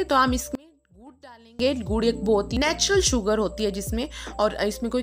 तो हम इसमें गुड़ डालेंगे गुड़ एक बहुत ही नेचुरल शुगर होती है जिसमें और इसमें कोई